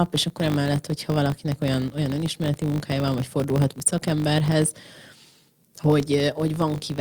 és akkor emellett, hogyha valakinek olyan, olyan önismereti munkája van, vagy fordulhat úgy szakemberhez, hogy, hogy van kivel